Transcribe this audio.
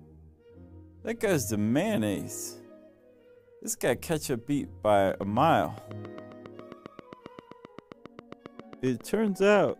That goes to mayonnaise. This guy ketchup beat by a mile. It turns out